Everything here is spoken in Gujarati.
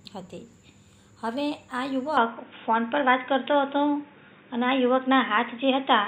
હતી હવે આ યુવક ફોન પર વાત કરતો હતો અને આ યુવકના હાથ જે હતા